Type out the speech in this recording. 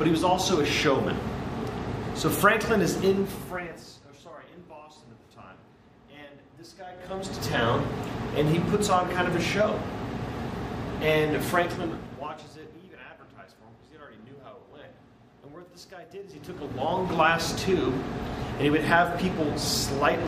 but he was also a showman. So Franklin is in France, or sorry, in Boston at the time, and this guy comes to town and he puts on kind of a show. And Franklin watches it, and he even advertised for him because he already knew how it went. And what this guy did is he took a long glass tube and he would have people slightly